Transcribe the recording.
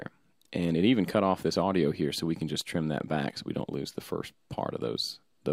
And it even cut off this audio here so we can just trim that back so we don't lose the first part of those,